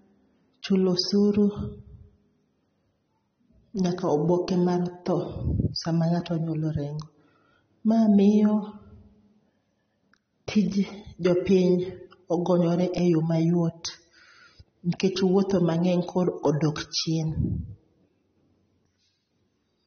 Chulo osuru, nyaka oboke mar thoo sama ng'ato ong'ielo orengo. Ma miyo tij jopiny okonyore e yo mayot nikech wuotho mang'eny koro odok chien.